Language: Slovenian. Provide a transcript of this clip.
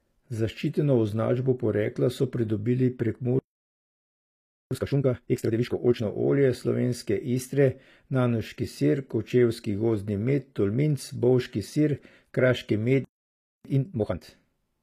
Zaščiteno označbo porekla so pridobili prekmurska šunka, ekstra deviško oljčno olje Slovenske Istre, nanoški sir, kočevski gozdni med, tolminc, bovški sir, kraški med in mohant.